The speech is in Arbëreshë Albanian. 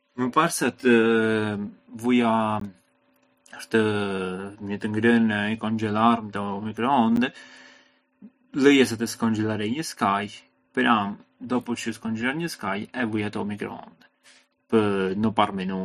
Më parë sa të vuja këtë të ngrënë i konxhelarmë te u microonde, e lëja sa të skonxhelarej një skaj e pra’ dopu çë ju skonxhelar një skaj e vuja te u microonde pë’ no parë minute,